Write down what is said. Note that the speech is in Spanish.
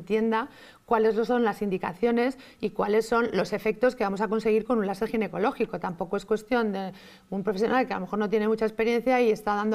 entienda cuáles son las indicaciones y cuáles son los efectos que vamos a conseguir con un láser ginecológico. Tampoco es cuestión de un profesional que a lo mejor no tiene mucha experiencia y está dando